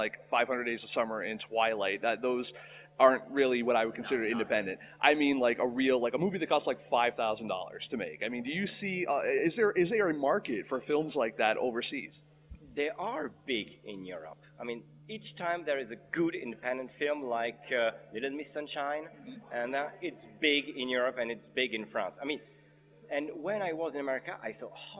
like 500 Days of Summer and Twilight. That those aren't really what I would consider independent. I mean, like a real, like a movie that costs like five thousand dollars to make. I mean, do you see? Uh, is there is there a market for films like that overseas? they are big in Europe. I mean, each time there is a good independent film like uh, Little Miss Sunshine, mm-hmm. and uh, it's big in Europe and it's big in France. I mean, and when I was in America, I saw,